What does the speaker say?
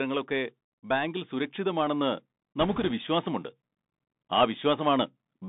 വിവരങ്ങളൊക്കെ ബാങ്കിൽ സുരക്ഷിതമാണെന്ന് നമുക്കൊരു വിശ്വാസമുണ്ട്, ആ വിശ്വാസമാണ്